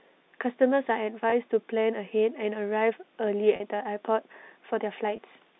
customers are advised to plan ahead and arrive early at the airport for their flights